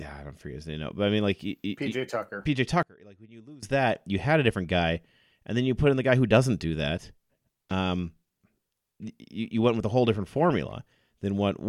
yeah, I don't forget his name, no. but I mean, like PJ Tucker. PJ Tucker. Like when you lose that, you had a different guy, and then you put in the guy who doesn't do that. Um, you, you went with a whole different formula than what